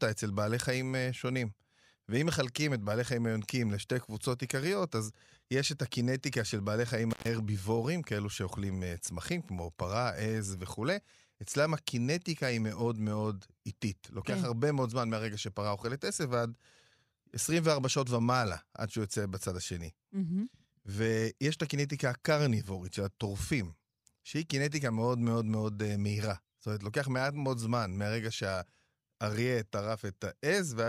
אצל בעלי חיים אה, שונים. ואם מחלקים את בעלי חיים היונקים לשתי קבוצות עיקריות, אז יש את הקינטיקה של בעלי חיים ההרביבורים, כאלו שאוכלים אה, צמחים, כמו פרה, עז וכולי. אצלם הקינטיקה היא מאוד מאוד איטית. לוקח כן. הרבה מאוד זמן מהרגע שפרה אוכלת עשב ועד 24 שעות ומעלה, עד שהוא יוצא בצד השני. Mm-hmm. ויש את הקינטיקה הקרניבורית של הטורפים, שהיא קינטיקה מאוד מאוד מאוד אה, מהירה. זאת אומרת, לוקח מעט מאוד זמן מהרגע שה... אריה טרף את העז, ועד